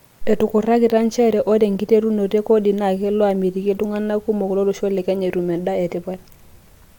Etukurakita njere ore enkiterunoto e kodi naa kelo amitiki iltunganak kumok lolosho le Kenya etum endaa etipat.